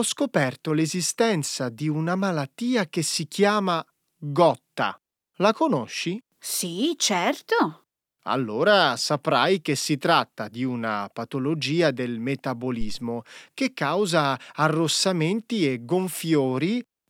scoperto l'esistenza di una malattia che si chiama gotta. La conosci? Sì, certo. Allora saprai che si tratta di una patologia del metabolismo che causa arrossamenti e gonfiori